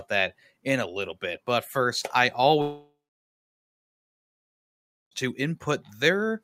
that in a little bit. But first, I always to input their